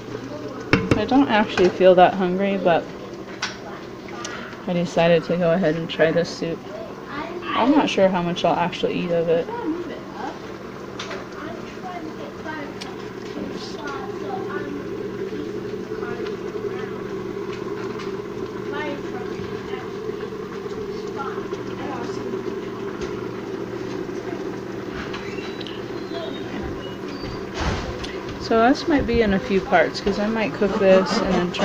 I don't actually feel that hungry, but I decided to go ahead and try this soup. I'm not sure how much I'll actually eat of it. So this might be in a few parts because I might cook this and then turn